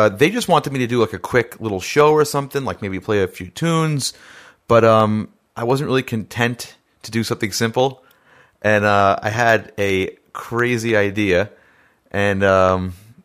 they just wanted me to do like a quick little show or something, like maybe play a few tunes, but um, I wasn't really content to do something simple, and uh, I had a crazy idea, and um,